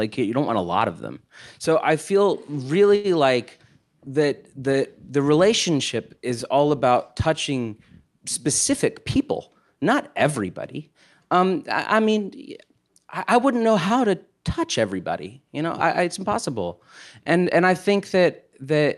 Like, you don't want a lot of them. So I feel really like that the the relationship is all about touching specific people, not everybody um, I, I, mean, I, I, wouldn't know how to touch everybody. You know, I, it's impossible. And and I think that that